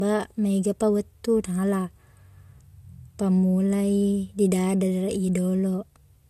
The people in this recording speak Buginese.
maegapa wettu nala pammula didadaraq i doloq